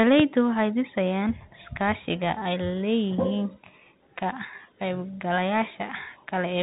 Beeraleydu waxay dhisayaan iskaashiga ay la leeyihiin ka-qaybgalayaasha kale ee